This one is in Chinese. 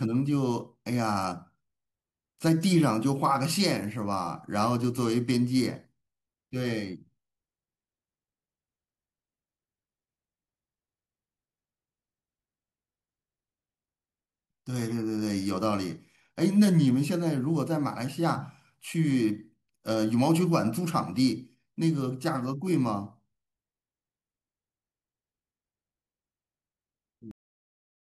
能就哎呀，在地上就画个线是吧？然后就作为边界。对对对对对，有道理。哎，那你们现在如果在马来西亚去呃羽毛球馆租场地，那个价格贵吗？